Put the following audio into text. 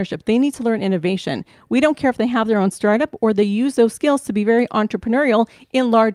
they need to learn innovation. We don't care if they have their own startup or they use those skills to be very entrepreneurial in larger